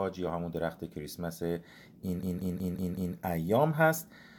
یا همون درخت کریسمس این ایام هست